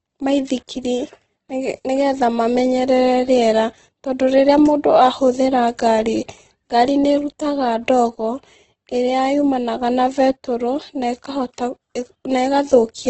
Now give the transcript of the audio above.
mĩithikiri, nĩ nĩgetha mamenyerere rĩera, tondũ rĩrĩa mũndũ ahũthĩra ngari, ngari nĩrutaga ndogo ĩrĩa yumanaga na betũrũ, nekahota ne, negathũkia